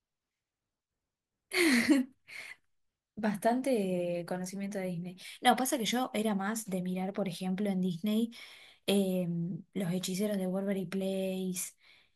Bastante conocimiento de Disney. No, pasa que yo era más de mirar, por ejemplo, en Disney. em, los hechiceros de Waverly Place,